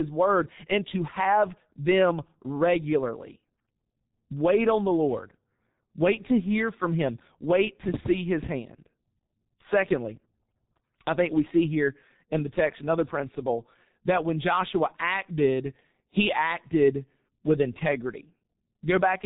Word, and to have them regularly. Wait on the Lord. Wait to hear from Him. Wait to see His hand. Secondly, I think we see here in the text, another principle that when Joshua acted, he acted with integrity. Go back